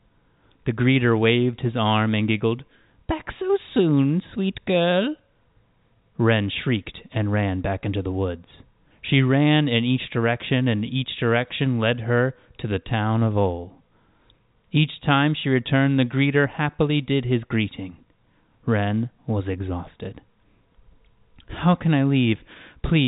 The greeter waved his arm and giggled, Back so soon, sweet girl. Wren shrieked and ran back into the woods. She ran in each direction, and each direction led her to the town of Ol. Each time she returned, the greeter happily did his greeting. Wren was exhausted. How can I leave? Please,